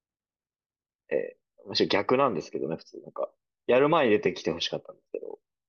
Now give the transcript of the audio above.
えーむしろ逆なんですけどね、普通なんか、やる前に出てきてほしかったんですけど、